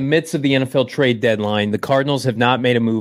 midst of the NFL trade deadline. The Cardinals have not made a move.